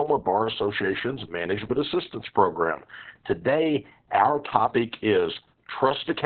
Bar Association's Management Assistance Program. Today, our topic is trust